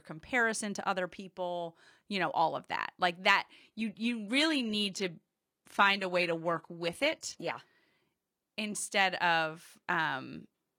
comparison to other people you know all of that like that you you really need to find a way to work with it yeah instead of um